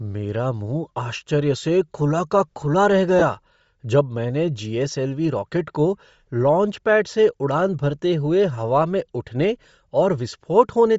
मेरा मुँह आश्चर्य से खुला का खुला रह गया जब मैंने जी.एस.एल.वी. रॉकेट को लॉन्चपैड से उड़ान भरते हुए हवा में उठने और विस्फोट होने